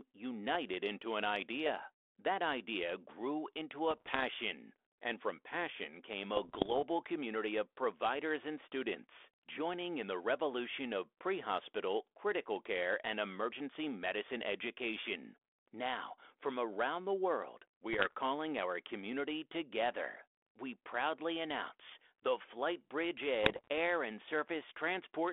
united into an idea. That idea grew into a passion, and from passion came a global community of providers and students, joining in the revolution of pre hospital, critical care, and emergency medicine education. Now, from around the world, we are calling our community together we proudly announce the Flight Bridge Ed Air and Surface Transport